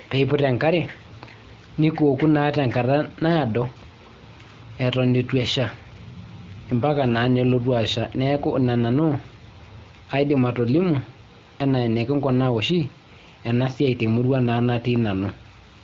piput enkare nikioku naa tenkata naado eton itu esha ampaka naa nelotu asha , neeku ina nanu aidim atolimu enaa enikikunaa oshi temurua oshi natii nanu.